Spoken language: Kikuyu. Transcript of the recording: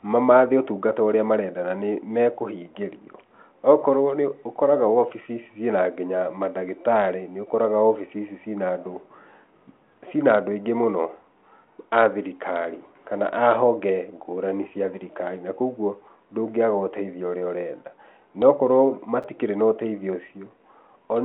mamathe ũtungata ũrĩa marenda na nĩmekũhingĩrio. Nĩũkoraga wobici ici ciĩna nginya madagĩtarĩ nĩũkoraga wabici ici ciĩ na andũ aingĩ mũno a thirikari a honge ngũrani cia thirikari na koguo ndũngĩaga ũteithio ũrĩa ũrenda no korwo matirĩ na ũteithio ũcio o